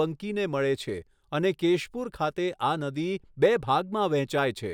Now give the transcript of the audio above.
મળે છે, અને કેશપુર ખાતે આ નદી બે ભાગમાં વહેંચાય છે.